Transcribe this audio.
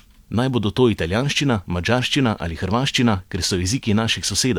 Naj bodo to italijanščina, madžarščina ali hrvaščina, ker so jeziki naših sosedov?